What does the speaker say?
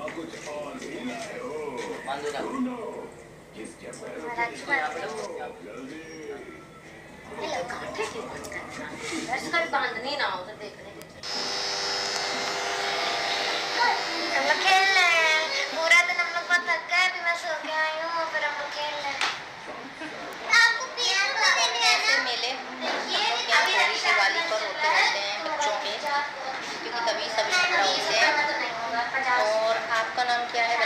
कुछ और भी लाए हो ढूंढो किसके पैरों के जल्दी हेलो काटे के बंद करना दर्शकर बांधनी ना हो तो देखने क्योंकि तभी सब स्ट्रॉन्ग है और आपका नाम क्या है